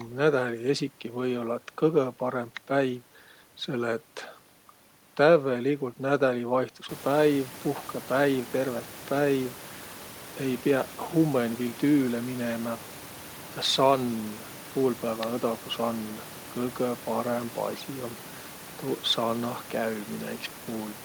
um nädäli esiki või-ollaq et kõgõ parõmb päiv, selle et tävveligult nädälivaihtusõ päiv, puhkõpäiv terveq päiv, ei piäq hummõn viil tüüle minemä. Ja sann, puulpääväõdagu sann. Kõgõ parõmb asi um ituu sannahkäümine iks puulpäävä.